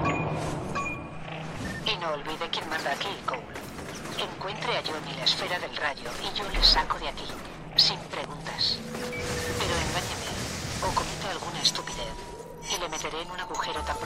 Seré en un agujero tan